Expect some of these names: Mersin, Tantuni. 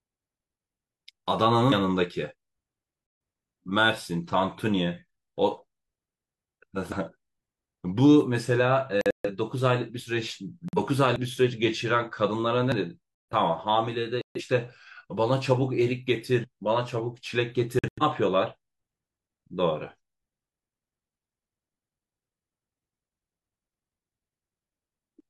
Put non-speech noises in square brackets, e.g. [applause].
Adana'nın yanındaki. Mersin, Tantuni. O... [laughs] Bu mesela e, dokuz aylık bir süreç dokuz aylık bir süreç geçiren kadınlara ne dedi? Tamam hamile de işte bana çabuk erik getir, bana çabuk çilek getir. yapıyorlar? Doğru.